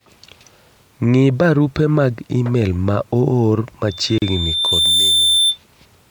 ng'i barupe mag email ma oor machiegni kod minwa